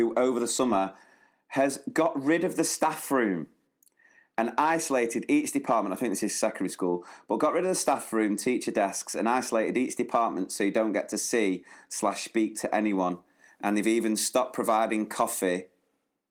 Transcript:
who over the summer has got rid of the staff room and isolated each department. I think this is secondary school, but got rid of the staff room, teacher desks, and isolated each department so you don't get to see slash speak to anyone. And they've even stopped providing coffee